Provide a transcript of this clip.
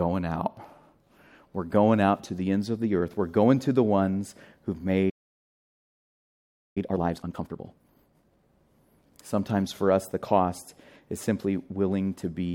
going out. We're going out to the ends of the earth. We're going to the ones who've made our lives uncomfortable. Sometimes for us, the cost is simply willing to be,